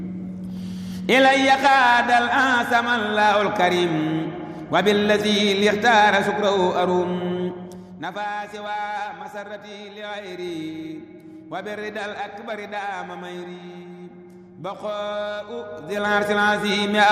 إلي قاد الآسم الله الكريم وبالذي ليختار شكره أروم نفى سوى مسرتي لغيري وبالرضا الأكبر دام ميري بقاء ذي العرش العظيم